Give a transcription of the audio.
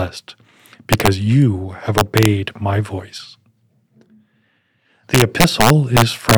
blessed, because you have obeyed my voice. The epistle is